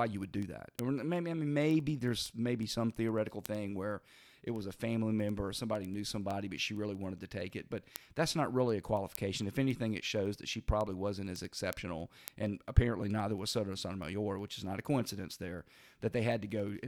you would do that. maybe, I mean, maybe there's maybe some theoretical thing where it was a family member or somebody knew somebody, but she really wanted to take it. But that's not really a qualification. If anything, it shows that she probably wasn't as exceptional, and apparently neither was Soto Sotomayor, which is not a coincidence there that they had to go